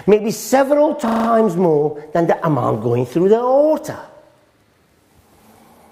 may be several times more than the amount going through the aorta.